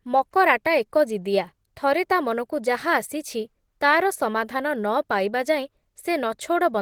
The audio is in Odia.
ମକରାଟା ଏକଜିଦିଆ, ଥରେ ତା’ ମନକୁ ଯାହା ଆସିଛି, ତା’ର ସମାଧାନ ନ ପାଇବା ଯାଏଁ ସେ ନଛୋଡ଼